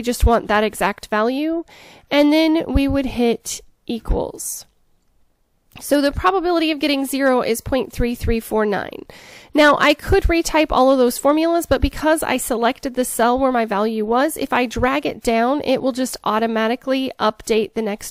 just want that exact value. And then we would hit equals. So the probability of getting zero is 0.3349. Now I could retype all of those formulas, but because I selected the cell where my value was, if I drag it down, it will just automatically update the next